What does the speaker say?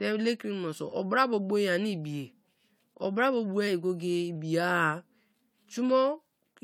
te lekri mini se obara bo bo ye ani ibiye obara bo boari go go ye ibiye-a jumo